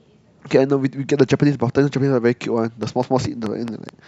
okay I know we get the Japanese bath tub the Japanese very cute one the small small seat the and then like